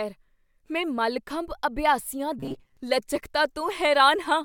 ਮੈਂ ਮਲਖੰਬ ਅਭਿਆਸੀਆਂ ਦੀ ਲਚਕਤਾ ਤੋਂ ਹੈਰਾਨ ਹਾਂ!